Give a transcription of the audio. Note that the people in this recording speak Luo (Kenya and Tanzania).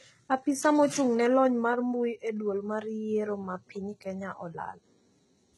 Apisa mochung`ne lony mar mbui e duol mar yiero ma piny Kenya olal.